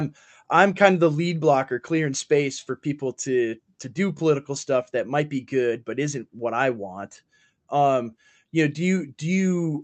I'm kind of the lead blocker, clearing space for people to to do political stuff that might be good but isn't what I want. Um, you know, do you do you